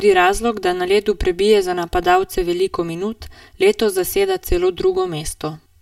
tudi razlog, da na ledu prebije za napadalce veliko minut, letos zaseda celo drugo mesto.